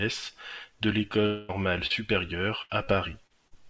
de l'École normale supérieure à Paris.